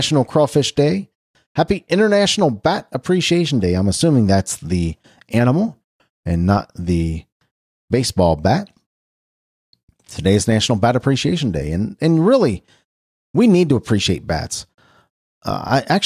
National Crawfish Day. Happy International Bat Appreciation Day. I'm assuming that's the animal and not the baseball bat. Today is National Bat Appreciation Day, and and really, we need to appreciate bats. Uh, I